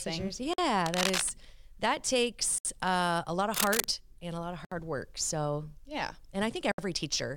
teachers. Yeah, that is that takes uh, a lot of heart and a lot of hard work. So yeah, and I think every teacher.